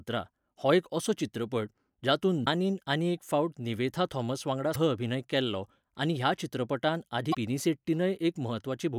सतरा, हो एक असो चित्रपट, जातूंत नानीन आनीक एक फावट निवेथा थॉमस वांगडा सह अभिनय केल्लो, आनी ह्या चित्रपटांत आधी पिनिसेट्टीनय एक म्हत्वाची